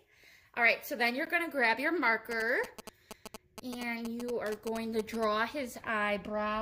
All right, so then you're going to grab your marker and you are going to draw his eyebrows.